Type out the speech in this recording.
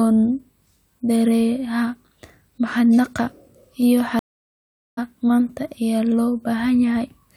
doona dareeraha mihnadaha iyo maanta ayaa loo baahan yahay.